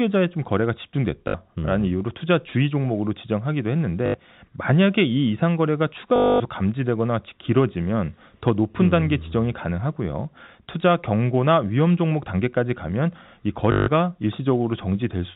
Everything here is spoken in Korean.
계좌에 좀 거래가 집중됐다라는 음. 이유로 투자 주의 종목으로 지정하기도 했는데 만약에 이 이상 거래가 추가로 계속 감지되거나 길어지면 더 높은 음. 단계 지정이 가능하고요. 투자 경고나 위험 종목 단계까지 가면 이 거래가 일시적으로 정지될 수